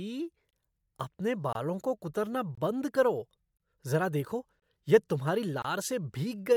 अपने बालों को कुतरना बंद करो। ज़रा देखो, यह तुम्हारी लार से भीग